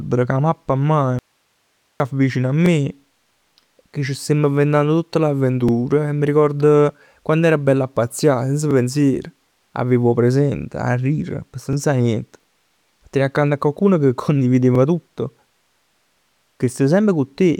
cu 'a mappa mman. vicino a me, ca c' stemm inventann tutt l'avventure. E m'arricord quann era bell a pazzià senza pensier, a vive 'o presente, a rire p'senza niente. Tenè accant a cocchedun ca condivideva tutto. Che stev semp cu te